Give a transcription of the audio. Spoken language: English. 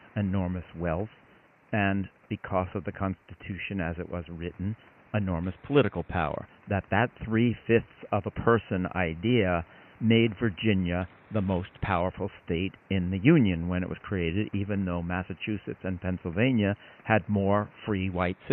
enormous wealth, and because of the Constitution as it was written, enormous political power. That that three fifths of a person idea made Virginia the most powerful state in the Union when it was created, even though Massachusetts and Pennsylvania had more free white